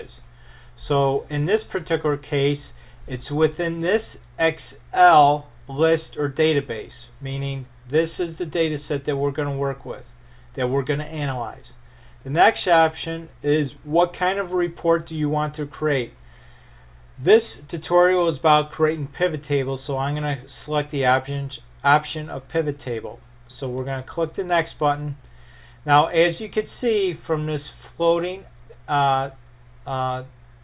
So in this particular case, it's within this Excel list or database, meaning this is the data set that we're going to work with that we're going to analyze. The next option is what kind of report do you want to create? This tutorial is about creating pivot tables, so I'm going to select the option, option of pivot table. So we're going to click the next button. Now, as you can see from this floating uh, uh,